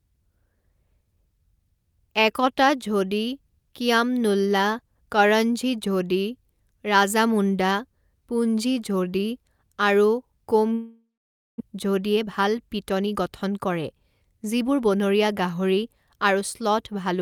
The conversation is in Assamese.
একতা ঝোডি, কিয়াম নুল্লা, কৰণজী ঝোডি, ৰাজামুণ্ডা, পুঞ্জি ঝোডি, আৰু কোমকেল ঝোডিয়ে ভাল পিটনি গঠন কৰে যিবোৰ বনৰীয়া গাহৰি আৰু শ্লথ